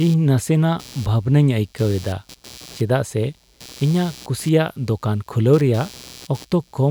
ᱤᱧ ᱱᱟᱥᱮᱱᱟᱜ ᱵᱷᱟᱵᱱᱟᱧ ᱟᱹᱭᱠᱟᱹᱣ ᱮᱫᱟ ᱪᱮᱫᱟᱜ ᱥᱮ ᱤᱧᱟᱹᱜ ᱠᱩᱥᱤᱭᱟᱜ ᱫᱚᱠᱟᱱ ᱠᱷᱩᱞᱟᱣ ᱨᱮᱭᱟᱜ ᱚᱠᱛᱚ ᱠᱚᱢ